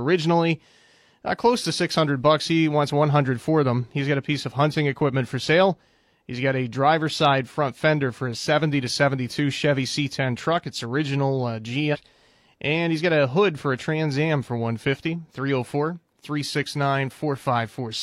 originally uh, close to 600 bucks. He wants 100 for them. He's got a piece of hunting equipment for sale. He's got a driver's side front fender for his 70 to 72 Chevy C10 truck. It's original uh, GM And he's got a hood for a Trans Am for 150, 304, 369, 4547,